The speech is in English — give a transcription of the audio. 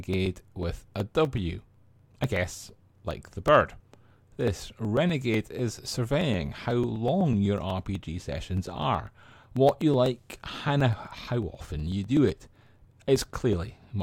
Wrenegade with a W. I guess, like the bird. This Wrenegade is surveying how long your RPG sessions are, what you like, and how often you do it. It's clearly